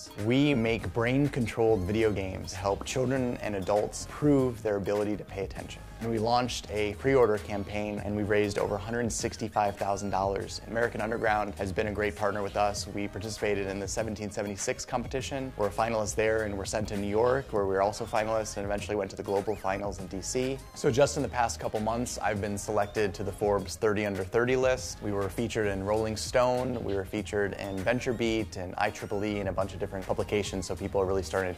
We make brain-controlled video games help children and adults prove their ability to pay attention. And we launched a pre-order campaign and we raised over $165,000. American Underground has been a great partner with us. We participated in the 1776 competition. We're a finalist there and we're sent to New York where we are also finalists and eventually went to the global finals in DC. So just in the past couple months, I've been selected to the Forbes 30 Under 30 list. We were featured in Rolling Stone. We we were featured in VentureBeat and IEEE and a bunch of different publications, so people are really starting to